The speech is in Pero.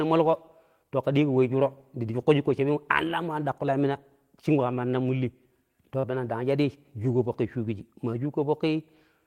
molƙo, to, ke ɗiiƙo wu shuro ndi shoƙƙo shiƙƙo cha, aano an lammo an daƙilaamina, shingƙo ƙan manna mulli, to, peneng ndang shaɗi nshuuƙo foƙƙi shuuƙuji, maa shuuƙo foƙƙi